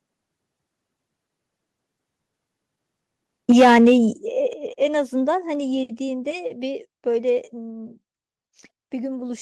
Yani e, en azından hani yediğinde bir böyle Bir gün